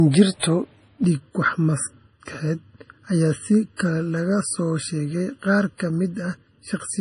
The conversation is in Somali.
iyo dhiig-bax maskaxeed ayaa sidoo kale laga soo sheegay qaar ka mid ah shakhsiyaadka